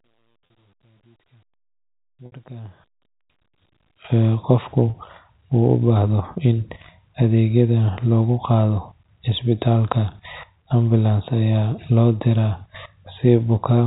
lagu jiro gaadiidka. Marka qofku uu u baahdo in degdeg loogu qaado isbitaalka, ambulance ayaa loo diraa si bukaanka